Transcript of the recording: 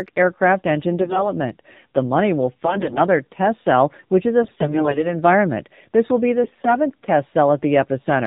aircraft engine development. The money will fund another test cell, which is a simulated environment. This will be the seventh test cell at the Epicenter.